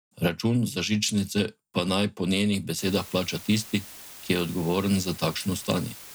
Račun za žičnice pa naj po njenih besedah plača tisti, ki je odgovoren za takšno stanje.